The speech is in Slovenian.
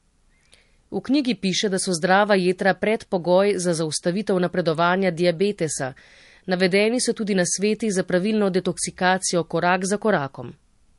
V knjigi piše, da so zdrava jetra predpogoj za zaustavitev napredovanja diabetesa, navedeni so tudi nasveti za pravilno detoksikacijo korak za korakom.